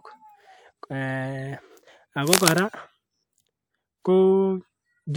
um Ako koraa ko